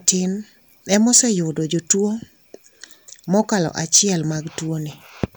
matin emaoseyudi jotuo mokalo achiel mag tuoni.